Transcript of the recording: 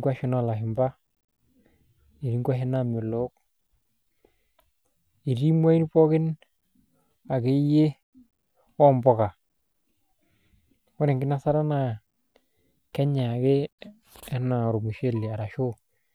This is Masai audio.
nkuashen oolashumba etii nkuashen naamelook etii muain pookin akeyie oompuka ore enkinasata naa kenyai ake ena ormushele arashu